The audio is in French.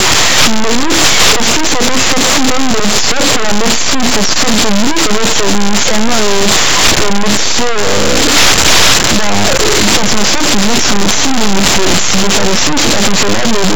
Mais est-ce que c'est pas choquant quand même de se dire que la médecine, ça sauve des vies? Je veux dire, c'est nécessairement un, un métier euh, bah, essentiel. Enfin, je veux dire, sans médecine, euh, enfin, c'est juste pas possible, c'est pas concevable, et